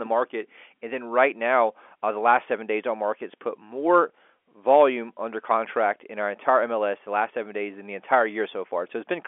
the market. And then right now, uh, the last seven days on markets put more – volume under contract in our entire MLS the last seven days in the entire year so far. So it's been